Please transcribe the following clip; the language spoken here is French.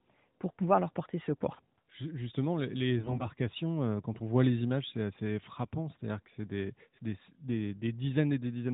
pour pouvoir leur porter secours. Justement, les embarcations, euh, quand on voit les images, c'est assez frappant. C'est-à-dire que c'est des, dizaines et des dizaines